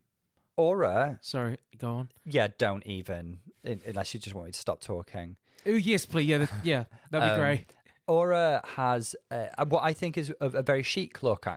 Aura. Sorry, go on. Yeah, don't even unless you just want me to stop talking. Oh yes, please. Yeah, yeah, that'd be um, great. Aura has what I think is a, a very chic look,